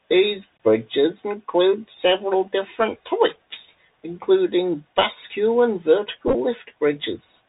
These bridges include several different types, including bascule and vertical lift bridges.